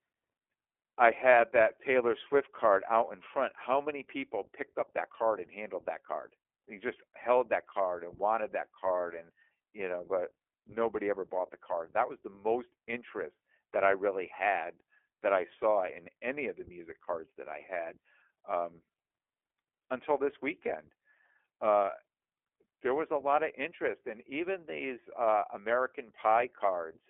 I had that Taylor Swift card out in front. How many people picked up that card and handled that card? He just held that card and wanted that card, and you know, but nobody ever bought the card. That was the most interest that I really had that I saw in any of the music cards that I had um, until this weekend. Uh, there was a lot of interest and even these uh, american pie cards